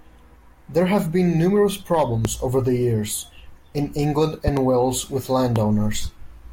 There have been numerous problems over the years in England and Wales with landowners.